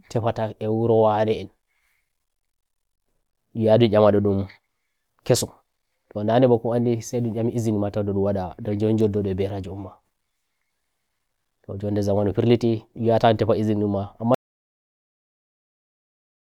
tefatae wuro wane enndum yaha ndum nyamana ndum kesumno nane mbo kowa andi san ndum tefi izini tau ta ndum wada da ndum wada da ndum njodda e mberajo on matoh njon nde zaman firliti ndon yata ndoj tefa izini mdummaamman